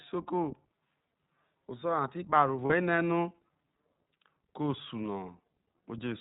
isoko oze hai ti kparo viene no ko osuno oje